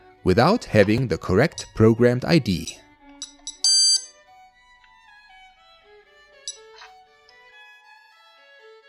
without having the correct programmed ID.